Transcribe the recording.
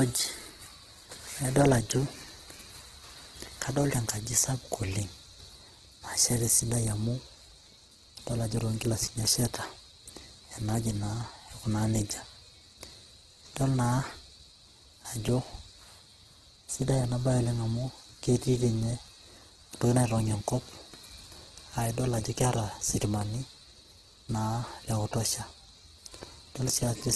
wueji naa idol ajo kadoolta enkaji sapuk oleng, nasheta eisidai amu idol ajo too nkilasini esheta, ena aji naa aikunaa nejia. idol naa ajo isidai ena bae oleng amu, ketii sii ninye entoki enkop naa idol ajo keeta sitimani naa lekitosha. esiai